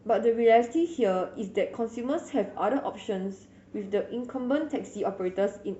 but the reality here is that consumers have other options with the incumbent taxi operators in